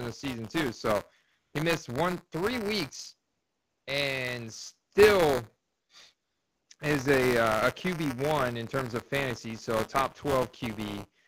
in the season too, so he missed one three weeks, and still is a uh, a QB one in terms of fantasy, so a top twelve QB.